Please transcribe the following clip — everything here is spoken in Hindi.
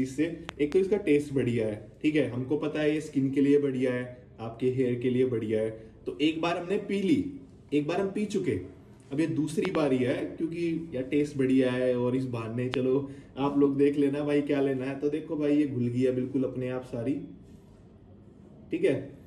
चीज़ से एक तो इसका टेस्ट बढ़िया है ठीक है हमको पता है ये स्किन के लिए बढ़िया है आपके हेयर के लिए बढ़िया है तो एक बार हमने पी ली एक बार हम पी चुके अब ये दूसरी बार ही है क्योंकि यार टेस्ट बढ़िया है और इस बहाने चलो आप लोग देख लेना भाई क्या लेना है तो देखो भाई ये घुल गया बिल्कुल अपने आप सारी ठीक है